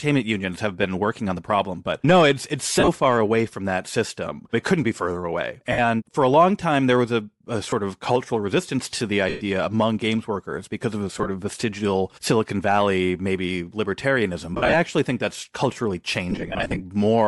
entertainment unions, have been working on the problem. But no, it's it's so far away from that system. It couldn't be further away. And for a long time, there was a a sort of cultural resistance to the idea among games workers because of a sort of vestigial Silicon Valley, maybe libertarianism. But I actually think that's culturally changing. And I think more